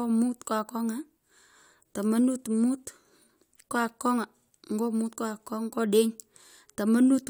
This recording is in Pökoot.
nyo akony’a nyo akony’a nyo odeny, tamanut